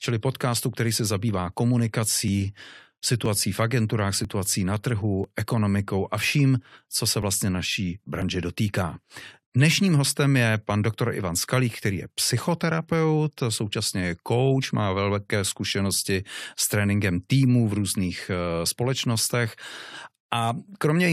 čili podcastu, který se zabývá komunikací, situací v agenturách, situací na trhu, ekonomikou a vším, co se vlastně naší branže dotýká. Dnešním hostem je pan doktor Ivan Skalík, který je psychoterapeut, současně je coach, má velké zkušenosti s tréninkem týmů v různých eh, společnostech a kromě